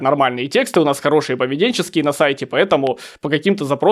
нормальные тексты, у нас хорошие поведенческие на сайте, поэтому по каким-то запросам